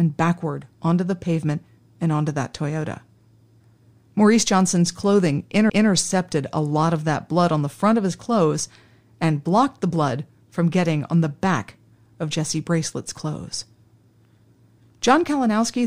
and backward onto the pavement and onto that Toyota. Maurice Johnson's clothing intercepted a lot of that blood on the front of his clothes and blocked the blood from getting on the back of Jesse Bracelet's clothes. John Kalinowski